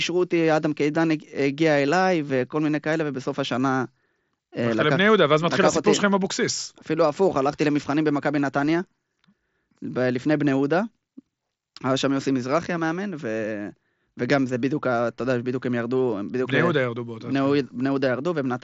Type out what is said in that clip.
קישרו אותי אדם קידן הגיע אליי וכל מיני כאלה ובסוף השנה. אה, הלכת לבני יהודה, ואז מתחיל הסיפור שלך עם אבוקסיס. אפילו הפוך, הלכתי למבחנים במכבי נתניה, לפני בני יהודה. היה שם יוסי מזרחי המאמן, ו... וגם זה בדיוק, אתה יודע, בדיוק הם ירדו, הם בדיוק... בני אה, יהודה ירדו באותה. בני יהודה ירדו, ובנתניה